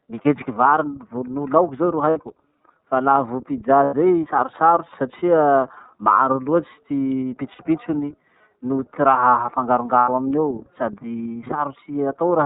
Miketriky vary vo noho laoky zao ro haiko. Fa laha vo pizza zay izy sarosarotsy satria maro loatsy ty pitsopitsony no ty raha afangarongaro aminy ao sady sarotsy atao raha